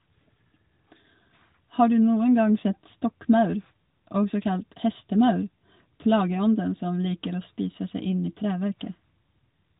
Har du noen gang sett stokkmaur, også kalt hestemaur, plageånden som liker å spise seg inn i treverket?